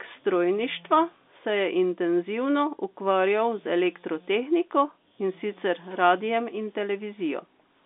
strojništva se je intenzivno ukvarjal z elektrotehniko, in sicer radiem in televizijo.